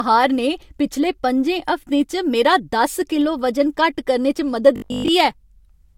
आहार ने पिछले पंजें हफ्तें च मेरा दस किलो वजन घट्ट करने च मदद कीती ऐ।